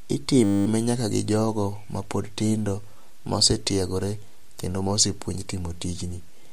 itime nyaka gi jogo mapod tindo mose tiegore kendo mosepuonj timo tijni